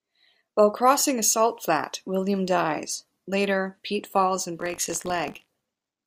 While crossing a salt flat, William dies; later, Pete falls and breaks his leg.